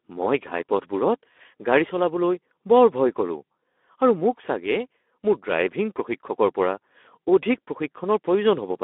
মই ঘাইপথবোৰত গাড়ী চলাবলৈ বৰ ভয় কৰোঁ আৰু মোক চাগে মোৰ ড্ৰাইভিং প্ৰশিক্ষকৰ পৰা অধিক প্ৰশিক্ষণৰ প্ৰয়োজন হ'ব